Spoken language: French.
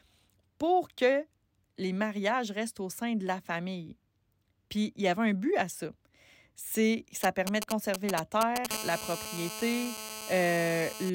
pour que les mariages restent au sein de la famille. Puis il y avait un but à ça. C'est ça permet de conserver la terre, la propriété, euh, le